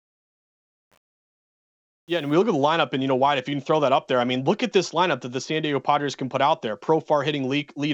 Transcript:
did with that bullpen as well. Yeah, and we look at the lineup, and you know, why? if you can throw that up there, I mean, look at this lineup that the San Diego Padres can put out there. Profar hitting lead